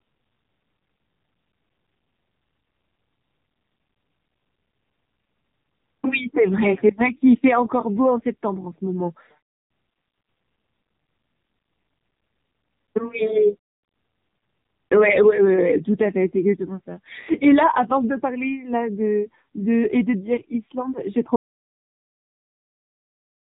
Oui, c'est vrai, c'est vrai qu'il fait encore beau en septembre en ce moment. Oui, ouais, ouais, ouais, ouais, tout à fait, c'est exactement ça. Et là, à force de parler là de, de et de dire Islande, j'ai trop